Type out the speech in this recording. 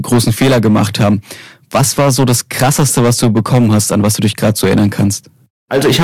großen Fehler gemacht haben. Was war so das Krasseste, was du bekommen hast, an was du dich gerade so erinnern kannst? Also ich